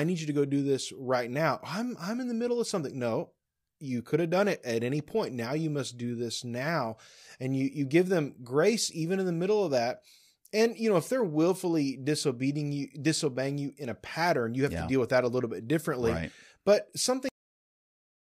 need you to go do this right now. I'm I'm in the middle of something." No, you could have done it at any point. Now you must do this now, and you you give them grace even in the middle of that and you know if they're willfully disobeying you disobeying you in a pattern you have yeah. to deal with that a little bit differently right. but something